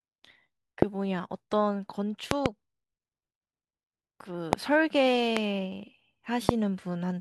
그 뭐냐, 어떤 건축, 그, 설계 하시는